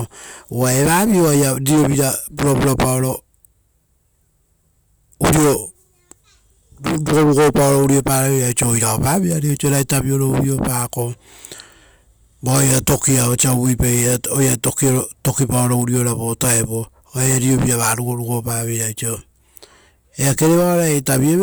uva eva vi oaia rirovira vuravura paoro urio, rugorugo paoro urio. Para veira oiso, oirapavira ari oiso ragai tavioro uriopa aako. Vaoia toki osa uvuipai oira toki oro, tokipaoro uriora vo vutao oaia rirovira va rugurugo paivera oiso, eakere vao oare ragai taviereve